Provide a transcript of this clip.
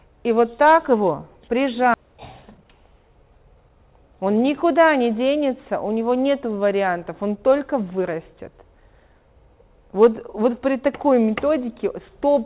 и вот так его прижали. Он никуда не денется, у него нет вариантов, он только вырастет. Вот, вот при такой методике